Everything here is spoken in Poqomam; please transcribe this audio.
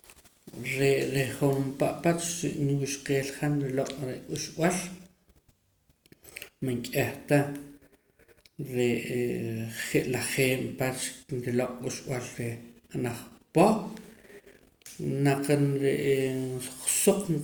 Ree' reh jumpa' pach niwuxqeel han riloq' k'uxb'al man k'eh ta re'ee je' lajeeb' pach nriloq' k'uxb'al reh janaj poh naq re'ee soq